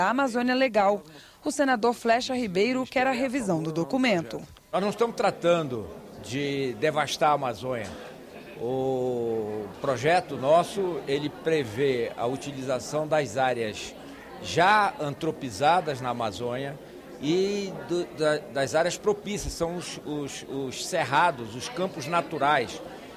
Amazônia Legal, o senador Flecha Ribeiro quer a revisão do documento nós não estamos tratando de devastar a Amazônia. O projeto nosso, ele prevê a utilização das áreas já antropizadas na Amazônia e do, da, das áreas propícias, são os, os, os cerrados, os campos naturais.